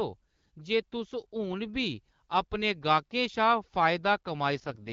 जे तुस हून बी अपने ग्राह्‌कें शा फायदा कमाई सकदे